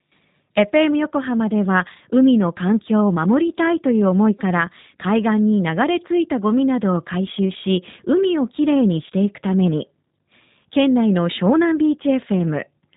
FM 横浜では海の環境を守りたいという思いから海岸に流れ着いたゴミなどを回収し海をきれいにしていくために県内の湘南ビーチ FM